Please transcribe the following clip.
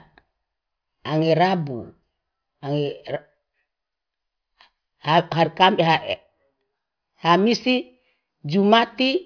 ange rabu ange hamisi jumati